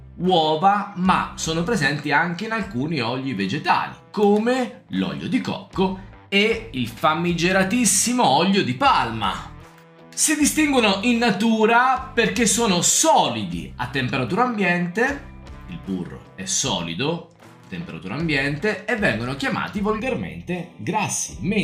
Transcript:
uova, ma sono presenti anche in alcuni oli vegetali, come l'olio di cocco e il famigeratissimo olio di palma. Si distinguono in natura perché sono solidi a temperatura ambiente, il burro è solido temperatura ambiente e vengono chiamati volgarmente grassi,